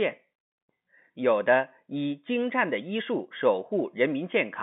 献。有的以精湛的医术守护人民健